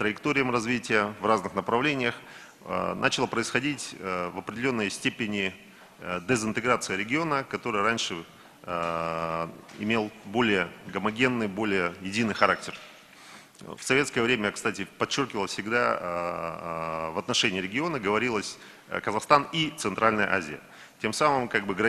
траекториям развития, в разных направлениях. А, начало происходить в определенной степени э, дезинтеграция региона, который раньше имел более гомогенный, более единый характер. В советское время, кстати, подчеркивалось всегда в отношении региона, говорилось э, Казахстан и Центральная Азия. Тем самым как бы